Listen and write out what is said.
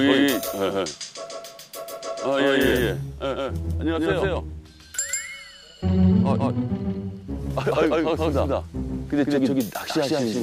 거기, 예. 예, 예. 예. 안녕하세요. 아, 아, 아유, 반갑습니다. 근데 저기 낚시하시는